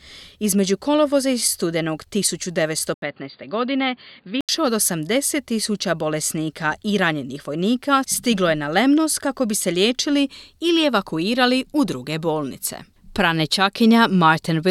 Između kolovoza i studenog 1915. godine više od 80 tisuća bolesnika i ranjenih vojnika stiglo je na Lemnos kako bi se liječili ili evakuirali u druge bolnice. Pranečakinja Martin